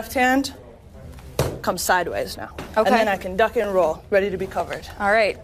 left hand comes sideways now. Okay. And then I can duck and roll, ready to be covered. All right.